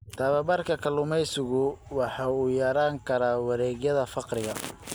Tababarka kalluumaysigu waxa uu yarayn karaa wareegyada faqriga.